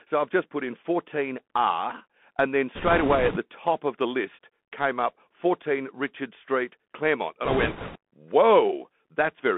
So I've just put in 14R, and then straight away at the top of the list, came up 14 Richard Street, Claremont. And I went, whoa, that's very